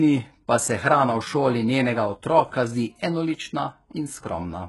pa se hrana v šoli njenega otroka zdi enolična in skromna.